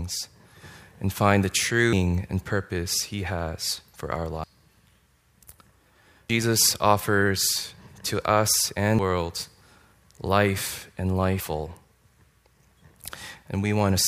and find the true meaning and purpose He has for our Jesus offers to us and world life and life full. And we want to